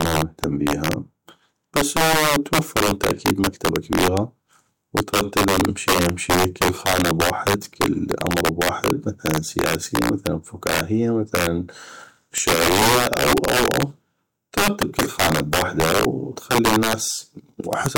ما مهتم بيها بس انو توفر انته مكتبه كبيغه وترتبم شي يم شي كل خانه بوحد كل امر بوحد مثلا سياسيه مثلا فكاهيه مثلا شعرية أو أو او ترتب كل خانه بوحده وتخلي الناس أو حسب